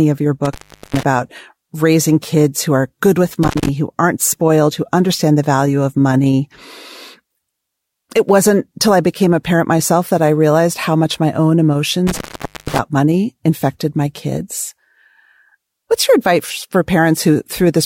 of your books about raising kids who are good with money, who aren't spoiled, who understand the value of money. It wasn't till I became a parent myself that I realized how much my own emotions about money infected my kids. What's your advice for parents who through this